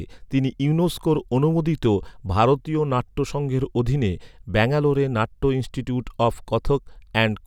তিনি ইউনেস্কোর অনুমোদিত, ভারতীয় নাট্য সংঘের অধীনে, ব্যাঙ্গালোরে নাট্য ইনস্টিটিউট অফ কথক অ্যান্ড